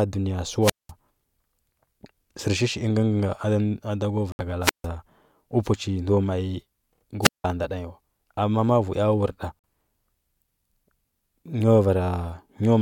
dunaya səwa sər shishi ingə ngə nga a da go vd ra ga a dpuchi ndo mai a da nyi wa amma ma ivur wur da nghe